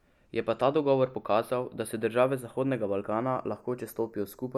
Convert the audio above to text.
Je pa ta dogovor pokazal, da se države Zahodnega Balkana lahko, če stopijo skupaj,